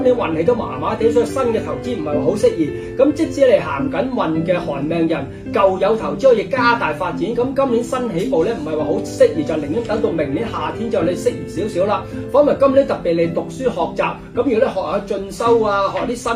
年運氣都麻麻地，所以新嘅投資唔係好適宜。咁即使你行緊運嘅寒命人，舊有投資可以加大。发展咁今年新起步咧，唔系话好适宜，就宁愿等到明年夏天之後你适宜少少啦。反啊，今年特别你读书学习，咁如果你学下进修啊，学啲新